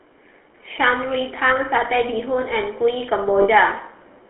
Shan Rui Tang Satay Bee Hoon and Kuih Kemboja